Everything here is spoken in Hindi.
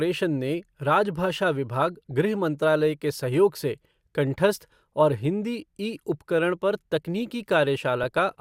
ने राजभाषा विभाग, गृह मंत्रालय के सहयोग से कंठस्थ और हिंदी ई उपकरण पर तकनीकी कार्यशाला का